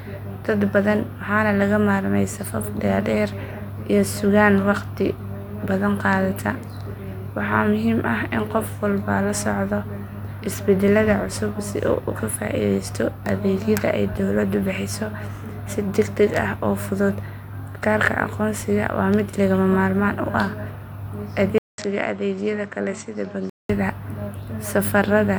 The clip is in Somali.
dad badan waxaana laga maarmay safaf dhaadheer iyo sugaan waqti badan qaadata. Waxaa muhiim ah in qof walba la socdo isbeddelada cusub si uu ugu faa’iideysto adeegyada ay dowladdu bixiso si degdeg ah oo fudud. Kaarka aqoonsiga waa mid lagama maarmaan u ah adeegsiga adeegyada kale sida bangiyada, safarada